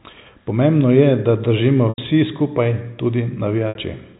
Pomembno je, da držimo vsi skupaj, tudi navijači.